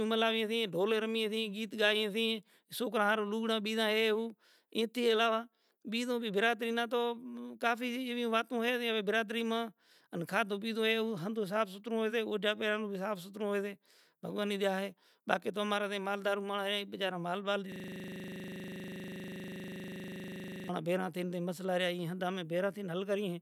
ملاوے سے، ڈھول رمیئے سے، گیت گائیے سے، سوکرا ھارو لوگھراں بیجا ھے وں ایتے علاوہ بیجو بھی برادری نا توں کافی ایوی ایوی واتوں ھے تے برادری ما ان کھاتو پیدھو ھے ایووں ھندو صاف ستھرو ھوئے سے۔ اوٹا بھی صاف ستھرو ھوئے سے۔ بھگوان نی دَیا ھے باقی تو امارا تھا مالدار ماڑاں ھے اک بیجا نو مال وال ماڑاں بھیرا تھین تھین مسئلہ رہیا ھندہ امی بھیرا تھین ہل کریئے ھے۔